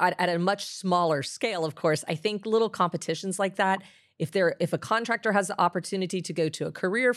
at, at, a much smaller scale, of course, I think little competitions like that, if they're if a contractor has the opportunity to go to a career